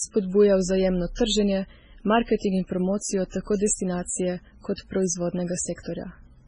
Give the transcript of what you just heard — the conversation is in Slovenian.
spodbuja vzajemno trženje, marketing in promocijo tako destinacije kot proizvodnega sektorja.